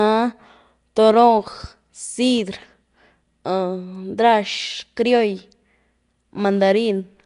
naa toronj, ziidr, ndrax criolly, mandarin,